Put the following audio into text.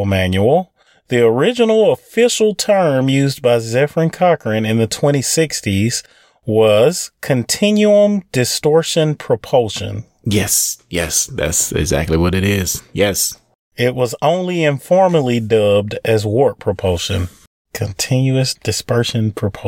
Manual, the original official term used by Zefram Cochrane in the 2060s was continuum distortion propulsion. Yes, yes, that's exactly what it is. Yes. It was only informally dubbed as warp propulsion continuous dispersion propulsion.